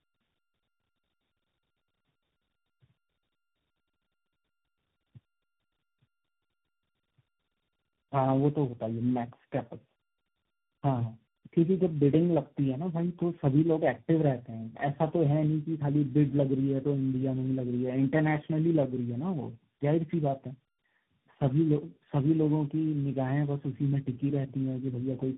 हाँ वो तो होता ही है मैक्स कैपस हाँ क्योंकि जब बिडिंग लगती है ना भाई तो सभी लोग एक्टिव रहते हैं ऐसा तो है नहीं कि खाली बिड लग रही है तो इंडिया में ही लग रही है इंटरनेशनली लग रही है ना वो जाहिर सी बात है सभी लोग सभी लोगों की निगाहें बस उसी में टिकी रहती हैं कि भैया कोई